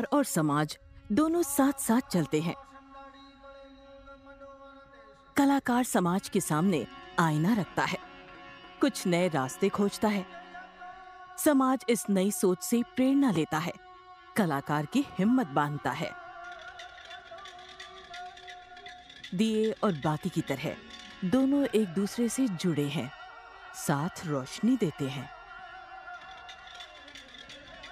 और समाज दोनों साथ साथ चलते हैं कलाकार समाज के सामने आईना रखता है कुछ नए रास्ते खोजता है समाज इस नई सोच से प्रेरणा लेता है कलाकार की हिम्मत बांधता है दिए और बाती की तरह दोनों एक दूसरे से जुड़े हैं साथ रोशनी देते हैं